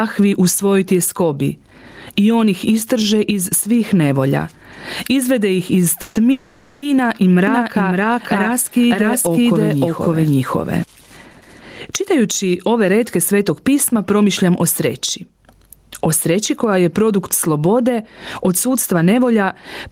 Jahvi u svojoj tjeskobi i on ih istrže iz svih nevolja. Izvede ih iz tmina i mraka, raskide okove njihove. Čitajući ove redke svetog pisma promišljam o sreći o sreći koja je produkt slobode, odsudstva nevolja,